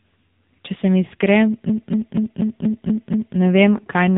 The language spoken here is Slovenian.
Če sem iskren, ne vem, kaj